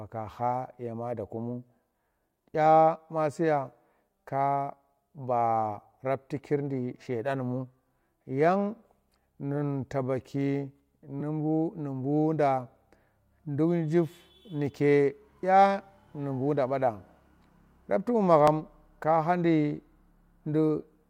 kha yema da kumu? zhum maari wa ka kha yema daku kunum? dya masiya ka baa raptikir nu shedenmu? yang nun tabaki nu bu nu buuda nduk jif nuke kya nu buda banda rapti bu magham ka kha ndu ndu.